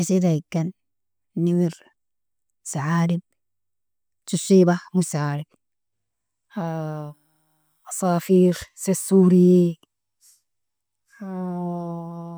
esada ikan, نمر ثعالب tuseaba مش ثعالب عصافير, sessuri,